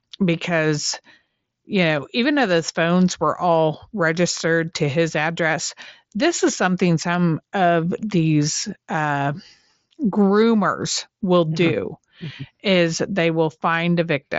because, you know, even though those phones were all registered to his address, this is something some of these uh, groomers will mm-hmm. do mm-hmm. is they will find a victim.